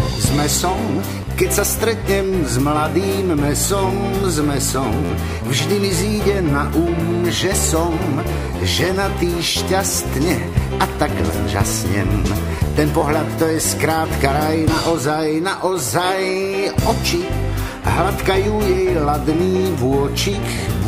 mesom, keď sa stretnem s mladým mesom, s mesom, vždy mi zíde na um, že som ženatý šťastne a tak len žasnem. Ten pohľad to je zkrátka raj, naozaj, naozaj oči hladkajú jej ladný vôčik,